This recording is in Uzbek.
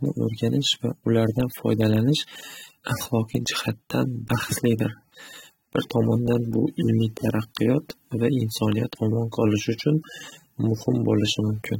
o'rganish va ulardan foydalanish ahloqiy jihatdan baxslidir. Bir tomondan bu ilmiy taraqqiyot va insoniyat omon qolishi uchun muhim bo'lishi mumkin.